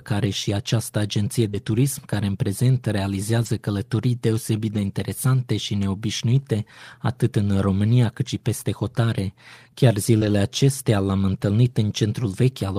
care și această agenție de turism, care în prezent realizează călătorii deosebit de interesante și neobișnuite, atât în România cât și peste hotare. Chiar zilele acestea l-am întâlnit în centrul vechi al